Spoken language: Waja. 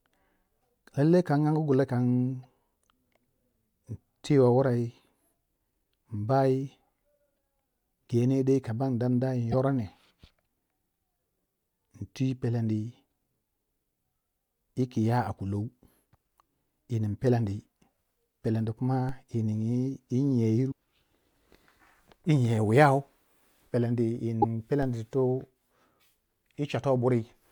lallai kan ang gulai kan tiwe wurai mbai genyedei indandai inyoronga intwi pelendi yi kiya a kulou yi ning peleni, peleni kuma yi ning yi nye yiru yi nyiya wuyau, pelendi i ning pelendi tu yi chwato buri